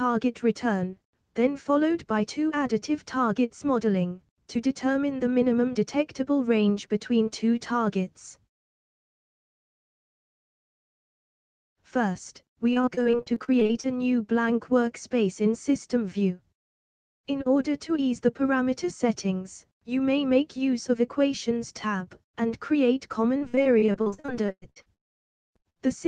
target return, then followed by two additive targets modeling, to determine the minimum detectable range between two targets. First, we are going to create a new blank workspace in SystemVue. In order to ease the parameter settings, you may make use of Equations tab, and create common variables under it. The